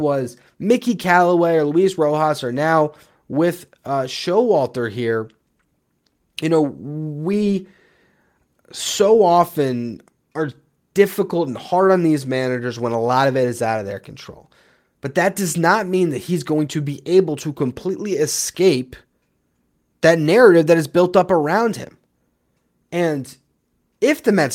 was Mickey Callaway or Luis Rojas or now with uh, Showalter here, you know, we so often are difficult and hard on these managers when a lot of it is out of their control. But that does not mean that he's going to be able to completely escape that narrative that is built up around him. And if the Mets